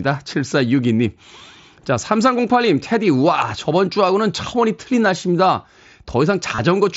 7462님. 자, 3308님, 테디, 우와, 저번 주하고는 차원이 틀린 날씨입니다. 더 이상 자전거